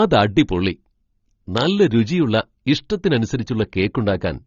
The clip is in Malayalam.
അത് അടിപൊളി ! നല്ല രുചിയുള്ള ഇഷ്ടത്തിന് അനിസരിച്ചുള്ള കേക്കുണ്ടാക്കാൻ